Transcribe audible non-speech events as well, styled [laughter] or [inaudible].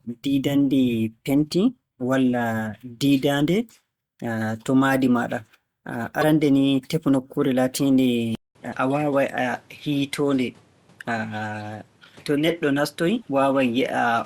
diidannde penti, walla diidaande to mahdi maaɗa. Arannde ni, tefu nokkuure laatiinde a waaway a hiitoonde, [hesitation] to neɗɗo naatoyii waaway yi'a